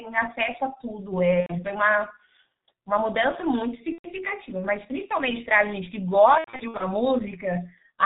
tem acesso a tudo. É, foi uma, Uma mudança muito significativa, mas principalmente pra gente que gosta de uma música,